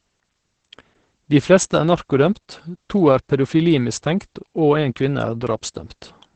De fleste er narkodømt, to er pedofili-mistenkt og en kvinne er drapsdømt.